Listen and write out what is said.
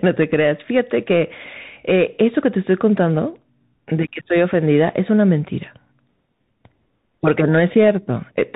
no te creas. Fíjate que eh, eso que te estoy contando de que estoy ofendida es una mentira, porque no es cierto, eh, te